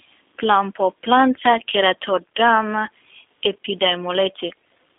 Palmoplantar keratoderma, epidermolytic?